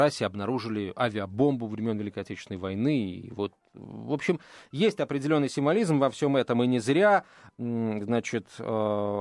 обнаружили авиабомбу времен Великой Отечественной войны. И вот, в общем, есть определенный символизм во всем этом, и не зря, значит, э,